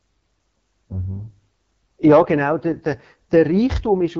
mhm. Ja, genau. Der, der, der, Reichtum ist